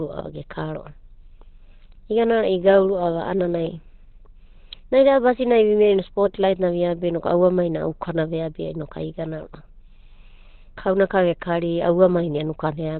ro'ava geka ro'ava. Igana ro'a igau ro'a a'anai naida a'a basinai vimia inoku spot lait nai viabia inoku auamaina ukana veabia inokai igana ro'ava. Kaunaka vekari, auamaina iana ukana